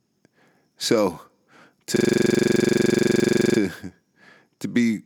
So to to be